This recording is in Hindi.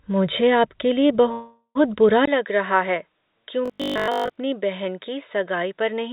मुझे आपके लिए बहुत बुरा लग रहा है क्योंकि आप अपनी बहन की सगाई पर नहीं जा पाए।